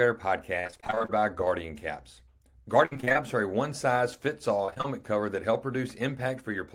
Better podcast, powered by Guardian Caps. Guardian caps are a one size fits all helmet cover that help reduce impact for your